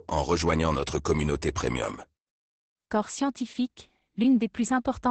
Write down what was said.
en rejoignant notre communauté premium. Core Scientifique, l'une des plus importantes